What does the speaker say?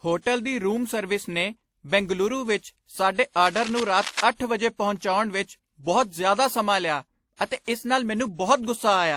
hotel ਦੀ room service ਨੇ ਬੰਗਲੁਰੂ ਵਿੱਚ ਸਾਡੇ ਆਰਡਰ ਨੂੰ ਰਾਤ ਅੱਠ ਵਜੇ ਪਹੁੰਚਾਉਣ ਵਿੱਚ ਬਹੁਤ ਜ਼ਿਆਦਾ ਸਮਾਂ ਲਿਆ ਅਤੇ ਇਸ ਨਾਲ ਮੈਨੂੰ ਬਹੁਤ ਗੁੱਸਾ ਆਇਆ